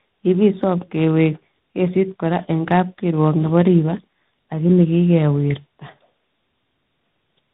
Kipisom kewek kesit kora en kapkirwok nebo ripaa lakini kikiwirata